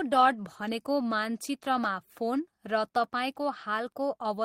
dot भनेको मानचित्रमा phone र तपाईँको हालको